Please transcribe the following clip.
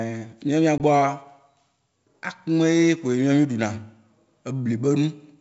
míawo mía gbɔa, akume ye kpoe mía wóa mí ɖu na. Ebli be nu.